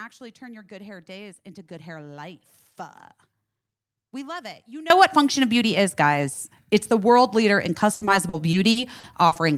actually turn your good hair days into good hair life. We love it. You know what function of beauty is, guys. It's the world leader in customizable beauty, offering